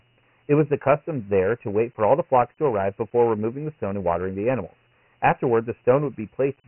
It was the custom there to wait for all the flocks to arrive before removing the stone and watering the animals. Afterward, the stone would be placed